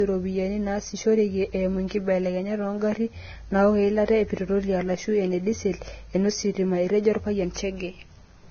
iropiyiani naasishoreki eimu enkibelekenyata oogarin naaok eilatu e petiroli arushu ene disel onositima," Etejo Olpayian Chege.